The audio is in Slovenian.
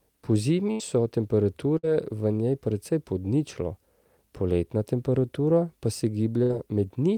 Pozimi so temperature v njej precej pod ničlo, poletna temperatura pa se giblje med nič